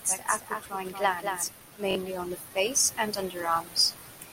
affects the apocrine glands, mainly on the face and underarms.